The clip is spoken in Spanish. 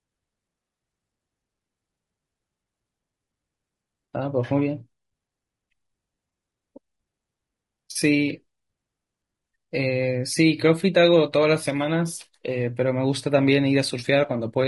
ah, pues muy bien. Sí, eh, sí, CrossFit hago todas las semanas, eh, pero me gusta también ir a surfear cuando